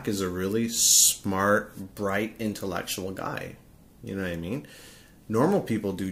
is a really smart, bright, intellectual guy. You know what I mean? Normal people do